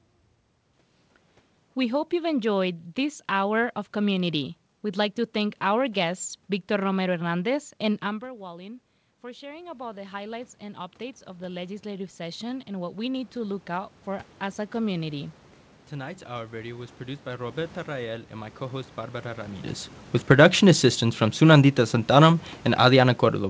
We hope you've enjoyed this hour of community. We'd like to thank our guests, Victor Romero Hernandez and Amber Wallin, for sharing about the highlights and updates of the legislative session and what we need to look out for as a community. Tonight's hour video was produced by Roberta Rael and my co host Barbara Ramirez, with production assistance from Sunandita Santanam and Adriana Cordova.